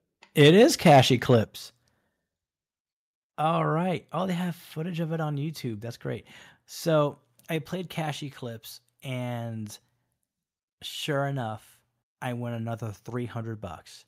It is Cash Eclipse. All right. Oh, they have footage of it on YouTube. That's great. So I played Cash Eclipse, and sure enough, I win another 300 bucks.